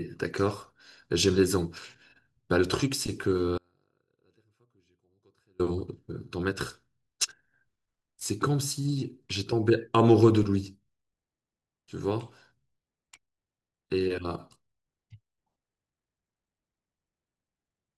d'accord? J'aime les hommes. Bah, le truc, c'est que euh, le, euh, ton maître, c'est comme si j'ai tombé amoureux de lui, tu vois? Et, euh,